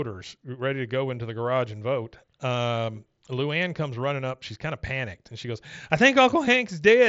voters ready to go into the garage and vote. Um, Luann comes running up. She's kind of panicked, and she goes, "I think Uncle Hank's dead.